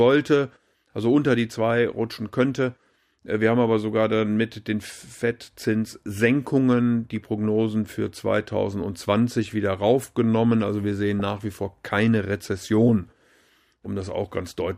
sollte also unter die 2 rutschen könnte. Äh, wir haben aber sogar dann mit den Fettzinssenkungen die Prognosen für 2020 wieder raufgenommen. Also wir sehen nach wie vor keine Rezession, um das auch ganz deutlich